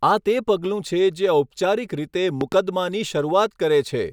આ તે પગલું છે જે ઔપચારિક રીતે મુકદ્દમાની શરૂઆત કરે છે.